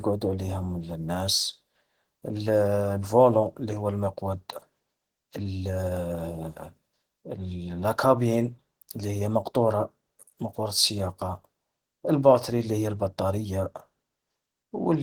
يقعدو عليهم الناس، ال الفولون اللي هو المقود، ال لا كابين اللي هي المقطورة مقطورة السياقة، الباتري اللي هي البطارية، وال